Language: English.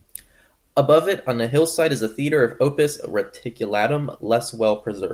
Above it on the hillside is a theatre of "opus reticulatum", less well preserved.